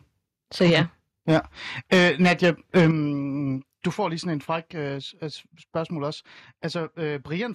Så okay. ja. Ja. Øh, Nadia, øhm, du får lige sådan en fræk øh, øh spørgsmål også. Altså, øh, Brian